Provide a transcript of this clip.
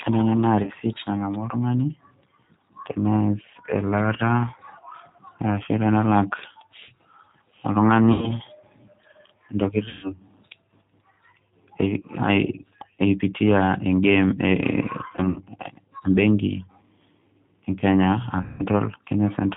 Ore ena naa receipt nagamu oltungani, tenelak intokitin eimu embenki e KCB e Kenya aaa Kenya Central